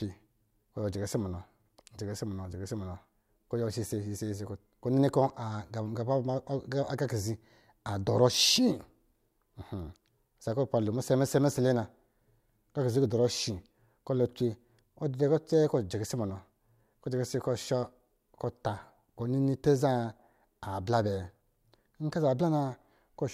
cwe, kɔ yiwɔ jɛkisi munɔ kɔ̄ yiwɔ yisɛ-yisɛ-yisɛ, kɔ̄ nini kɔ̄ aga kizi a dɔrɔ shi, kɔ̄ lɛ cwe kɔ̄ jɛkisi kɔ̄ shɔ ta kɔ̄ nini tɛ zaa aa bla bɛɛ nkɔ̄ aza bla na, kɔ̄ ɔ